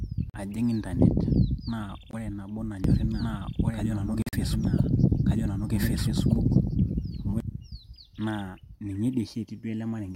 ajing internet naa ore nabo nanyori naa kajo nanu nanu ke Facebook amu ore Facebook naa ninye duo oshi eetii ele marenge